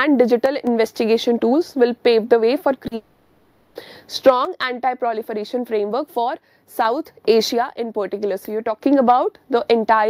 and digital investigation tools will pave the way for creation strong anti-proliferation framework for South Asia in particular. So, you're talking about the entire